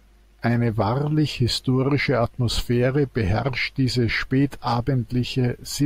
Eine wahrlich historische Atmosphäre beherrscht diese spätabendliche